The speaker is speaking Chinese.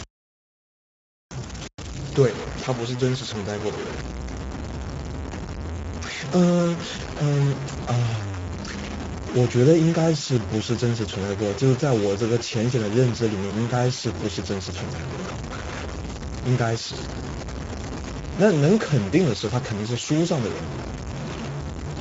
对，她不是真实存在过的人。嗯嗯啊。呃我觉得应该是不是真实存在过，就是在我这个浅显的认知里面，应该是不是真实存在过应该是。那能肯定的是，他肯定是书上的人物。